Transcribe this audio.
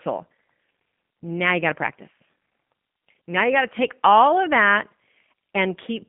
Now you got to practice. Now you got to take all of that and keep